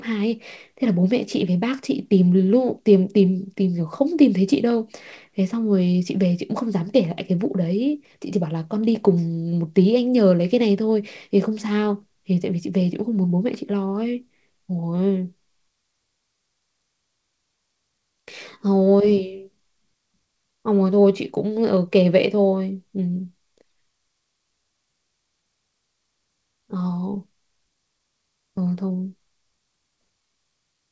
2 ấy. thế là bố mẹ chị với bác chị tìm luôn tìm tìm tìm kiểu không tìm thấy chị đâu thế xong rồi chị về chị cũng không dám kể lại cái vụ đấy chị chỉ bảo là con đi cùng một tí anh nhờ lấy cái này thôi thì không sao thì tại vì chị về chị cũng không muốn bố mẹ chị lo ấy Ôi, thôi ông ơi thôi chị cũng ở kể vậy thôi ừ. Ờ, ờ thôi